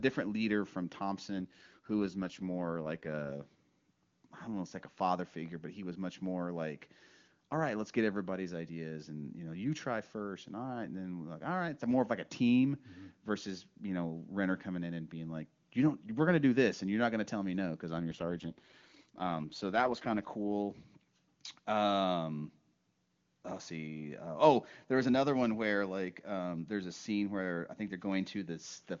different leader from Thompson, who was much more like a I don't know, it's like a father figure, but he was much more like all right, let's get everybody's ideas, and you know, you try first, and all right, and then we're like, all right, it's more of like a team mm-hmm. versus you know Renner coming in and being like, you don't, we're gonna do this, and you're not gonna tell me no because I'm your sergeant. Um, so that was kind of cool. Um, I'll see. Uh, oh, there was another one where like um, there's a scene where I think they're going to this the